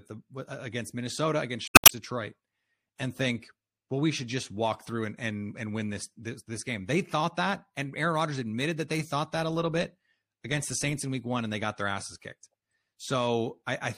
the against Minnesota, against Detroit, and think well, we should just walk through and and and win this this, this game. They thought that, and Aaron Rodgers admitted that they thought that a little bit against the Saints in Week One, and they got their asses kicked. So I, I